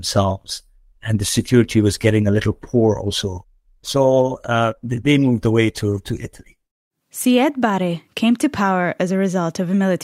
themselves. And the security was getting a little poor also. So uh, they moved away to, to Italy. Siad Barre came to power as a result of a military